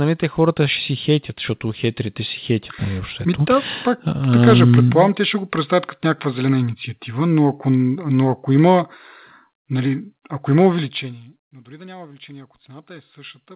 нали, те хората ще си хейтят, защото хейтерите си хейтят, нали, общото. Ми, да, пак да кажа, предполагам, те ще го представят като някаква зелена инициатива, но ако, но ако има нали, ако има увеличение, но дори да няма увеличение, ако цената е същата,